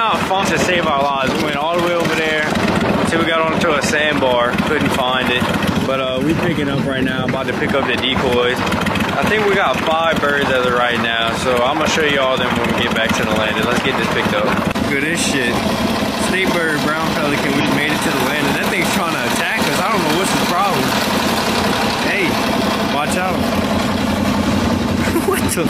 find to save our lives. We went all the way over there until we got onto a sandbar. Couldn't find it. But uh, we picking up right now, about to pick up the decoys. I think we got five birds at the right now, so I'm gonna show you all them when we get back to the landing. Let's get this picked up. Look at this shit. Snake bird, brown pelican, we made it to the landing. That thing's trying to attack us. I don't know what's the problem. Hey, watch out. what the